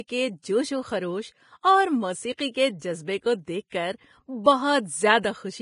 کے جوش و خروش اور موسیقی کے جذبے کو دیکھ کر بہت زیادہ خوشی